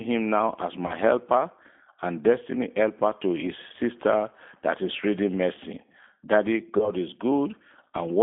Him now as my helper and destiny helper to His sister that is reading mercy. Daddy, God is good, and